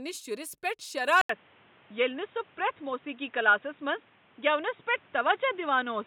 پنٛنس شُرس پٮ۪ٹھ شرارتھ ییٚلہ نہٕ سُہ پرٛیتھ موٗسیٖقی کلاسس منٛز گٮ۪ونس پٮ۪ٹھ توجہ دوان اوس۔